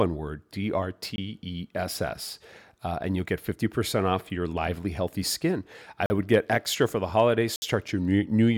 one word, D R T E S S. Uh, and you'll get 50% off your lively, healthy skin. I would get extra for the holidays, start your new, new year